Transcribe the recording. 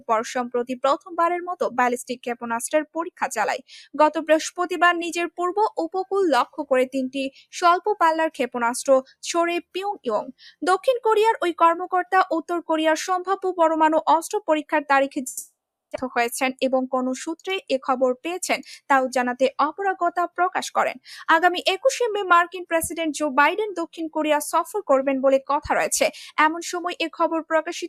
পর সম্প্রতি প্রথমবারের মতো ব্যালিস্টিক ক্ষেপণাস্ত্রের পরীক্ষা চালায় গত বৃহস্পতিবার নিজের পূর্ব উপকূল লক্ষ্য করে তিনটি স্বল্প পাল্লার ক্ষেপণাস্ত্র ছড়ে পিউং ইয়ং দক্ষিণ কোরিয়ার ওই কর্মকর্তা উত্তর কোরিয়ার সম্ভাব্য পরমাণু অস্ত্র পরীক্ষার তারিখ হয়েছেন এবং কোন সূত্রে এ খবর পেয়েছেন তাও জানাতে অপরাগতা প্রকাশ করেন আগামী একুশে মে মার্কিন প্রেসিডেন্ট জো বাইডেন দক্ষিণ কোরিয়া সফর করবেন বলে কথা রয়েছে এমন সময় এ খবর প্রকাশিত